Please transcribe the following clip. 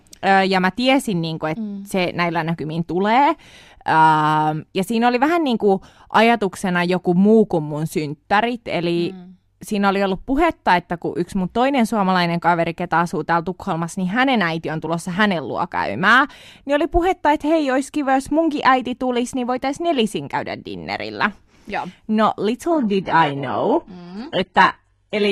ja mä tiesin, niin kuin, että mm. se näillä näkymin tulee. Ähm, ja siinä oli vähän niin kuin ajatuksena joku muu kuin mun synttärit, eli mm. Siinä oli ollut puhetta, että kun yksi mun toinen suomalainen kaveri, ketä asuu täällä Tukholmassa, niin hänen äiti on tulossa hänen luo käymään. Niin oli puhetta, että hei, olisi kiva, jos munkin äiti tulisi, niin voitaisiin nelisin käydä dinnerillä. Joo. No, little did I know, mm. että Eli